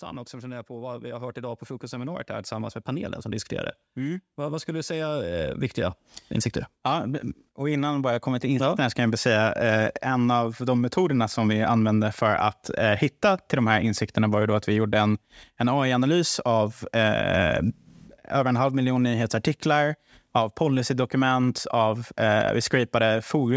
Susanne också fundera på vad vi har hört idag på frukostseminariet här tillsammans med panelen som diskuterade? Mm. Vad, vad, skulle du säga är eh, viktiga insikter? Ja, och innan jag kommer till insikterna ja. så kan jag säga eh, en av de metoderna som vi använde för att eh, hitta till de här insikterna var ju då att vi gjorde en, en AI-analys av eh, över en halv miljon nyhetsartiklar av policydokument, av, eh, vi scrapade forum,